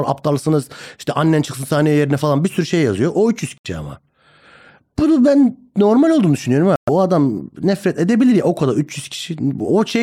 aptalsınız. İşte annen çıksın sahneye yerine falan. Bir sürü şey yazıyor. O 300 kişi ama. Bunu ben normal olduğunu düşünüyorum abi. O adam nefret edebilir ya o kadar 300 kişi. O şey